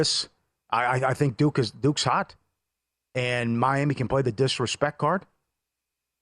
this, I, I think Duke is Duke's hot, and Miami can play the disrespect card